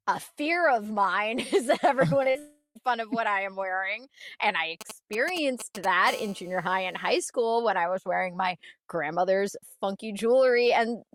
a fear of mine is that everyone is fun of what I am wearing. And I experienced that in junior high and high school when I was wearing my grandmother's funky jewelry and,